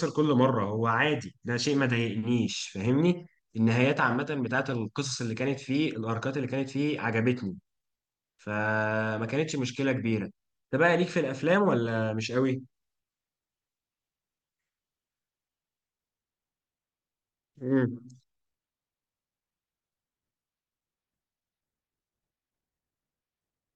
كل مرة هو عادي ده شيء ما ضايقنيش فاهمني النهايات عامة بتاعت القصص اللي كانت فيه الأركات اللي كانت فيه عجبتني فما كانتش مشكلة كبيرة ده بقى ليك في الأفلام ولا مش قوي؟ مم.